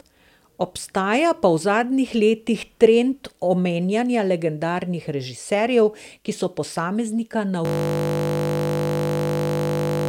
Obstaja pa v zadnjih letih trend omenjana legendarnih režiserjev, ki so posameznika